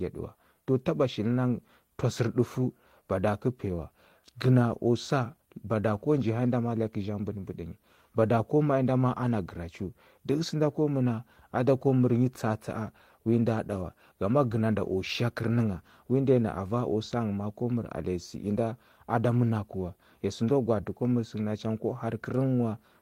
hirgyaɗə wa. Do taɓa shil na nghə twasər ɗufəu bada kə piya wa. Gəna o sa bada ko nji hanyi nda a a lya kə zhang mbəɗə mbəɗə nyi. Bada ko ma i nda ma a ana gərachəu. Dəhə səna nda ko məna a da ko mər nyi tsa atsa a wi nda ɗa wa. Gama gəna nda o shakər nə ngha. Wi nda yi na ava o sa nghə ma a ko mər alenyi sə inda a da mənakə wa, ya səndo gwaatə ko mər sə nacha ngə ko har kərnghə nghwa